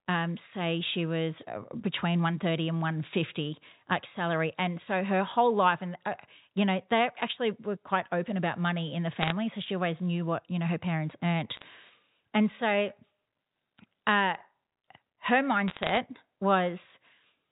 um, say she was uh, between 130 and 150 like uh, salary and so her whole life and uh, you know they actually were quite open about money in the family so she always knew what you know her parents earned and so uh, her mindset was